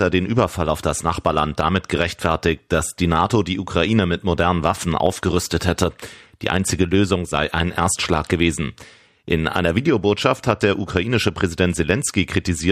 er den Überfall auf das Nachbarland damit gerechtfertigt, dass die NATO die Ukraine mit modernen Waffen aufgerüstet hätte. Die einzige Lösung sei ein Erstschlag gewesen. In einer Videobotschaft hat der ukrainische Präsident Zelensky kritisiert,